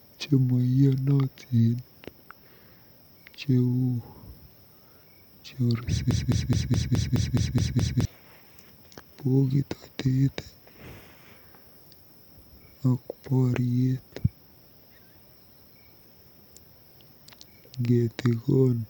chemoiyonotin cheu chorset, pokitotet ak poriet. Ngetikon